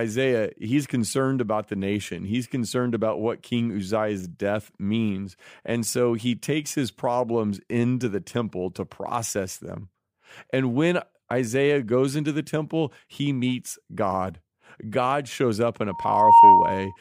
Isaiah, he's concerned about the nation. He's concerned about what King Uzziah's death means. And so he takes his problems into the temple to process them. And when Isaiah goes into the temple, he meets God. God shows up in a powerful way,